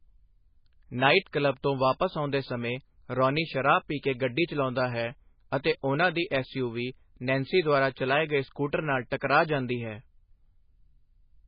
Night club ਤੋਂ ਵਾਪਸ ਆਉਂਦੇ ਸਮੇਂ, ਰੌਨੀ ਸ਼ਰਾਬ ਪੀ ਕੇ ਗੱਡੀ ਚਲਾਉਂਦਾ ਹੈ ਅਤੇ ਉਹਨਾਂ ਦੀ ਐਸਯੂਵੀ ਨੈਂਸੀ ਦੁਆਰਾ ਚਲਾਏ ਗਏ ਸਕੂਟਰ ਨਾਲ ਟਕਰਾ ਜਾਂਦੀ ਹੈ।